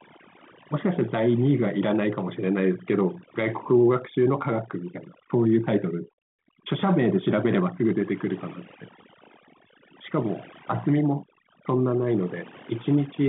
もしかしたら第2位がいらないかもしれないですけど、外国語学習の科学みたいな、そういうタイトル、著者名で調べればすぐ出てくるかなってしかも厚みもそんなないので、1日